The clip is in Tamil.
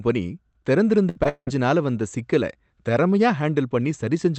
கம்பெனி திறந்திருந்த பேக்கேஜ்னால வந்த சிக்கல திறமையா ஹேண்டில் பண்ணி சரிசெஞ்சப்பறமா